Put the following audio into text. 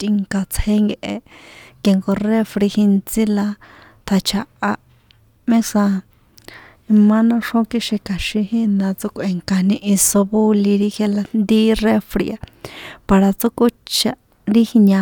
tꞌinka itsjé nkehe ke jnko refri intsí la tsjachaha méxaṟ imá náxrjón kixin kja̱xin jína tsókꞌue̱nkani iso boli ri gela ri refri para tsókocha ri ñao